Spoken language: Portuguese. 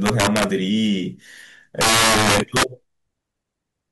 do Real Madrid.